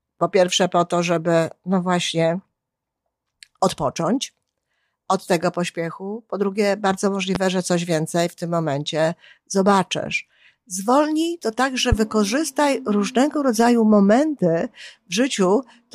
Po pierwsze, po to, żeby, no właśnie, odpocząć od tego pośpiechu. Po drugie, bardzo możliwe, że coś więcej w tym momencie zobaczysz zwolnij, to także wykorzystaj różnego rodzaju momenty w życiu do